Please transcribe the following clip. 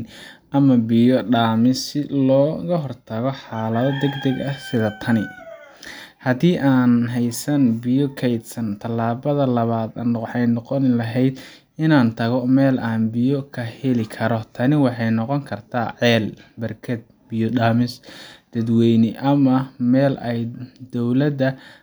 ama biyo-dhaamis, si looga hortago xaalado degdeg ah sida tan. Haddii aanan haysan biyo keydsan, tallaabada labaad waxay noqon lahayd inaan tago meel aan biyo ka heli karo. Tani waxay noqon kartaa ceel, barkad, biya-dhaamis dadweyne ama meel ay dowladda